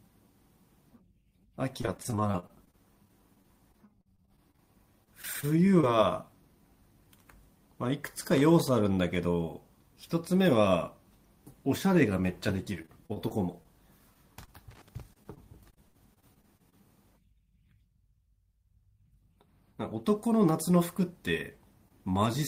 秋はつまらん。冬はまあ、いくつか要素あるんだけど、一つ目は、おしゃれがめっちゃできる。男も。なんか男の夏の服って、マジ